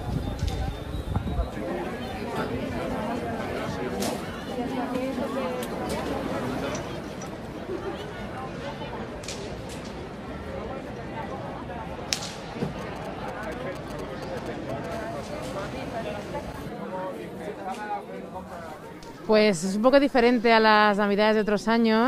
Pues es un poco diferente a las navidades de otros años.